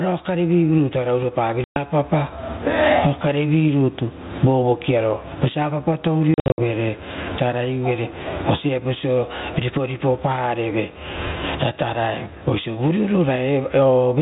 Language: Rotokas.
ora okare rovu rutu oiea oru pavera osio osiaue. Apapa kare karevi rutu vovokia osia apapa to urorovere taraiuvere sia veapaso riporipo pareve ra tarai oisio vuriuraura eva urioi oo